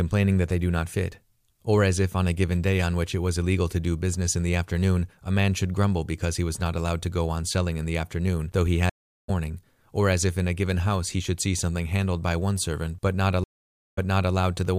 complaining that they do not fit. Or as if on a given day on which it was illegal to do business in the afternoon, a man should grumble because he was not allowed to go on selling in the afternoon, though he had morning. Or as if in a given house he should see something handled by one servant, but not allowed to the